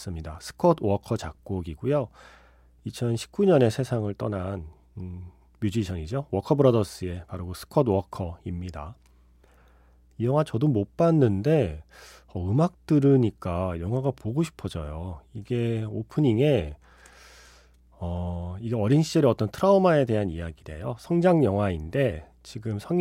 스콧 워커 작곡이고요. 2019년에 세상을 떠난 음, 뮤지션이죠. 워커 브라더스의 바로 그 스콧 워커입니다. 이 영화 저도 못 봤는데 어, 음악 들으니까 영화가 보고 싶어져요. 이게 오프닝에 어, 이게 어린 시절의 어떤 트라우마에 대한 이야기래요. 성장 영화인데 지금 성인이